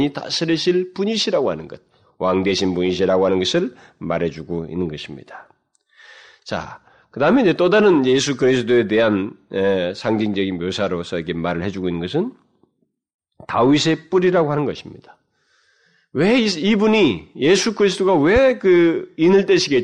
다스리실 분이시라고 하는 것. 왕되신 분이시라고 하는 것을 말해주고 있는 것입니다. 자, 그 다음에 이제 또 다른 예수 그리스도에 대한 에, 상징적인 묘사로서 이렇게 말을 해주고 있는 것은 다윗의 뿌리라고 하는 것입니다. 왜 이분이 예수 그리스도가 왜 그 인을 떼시기의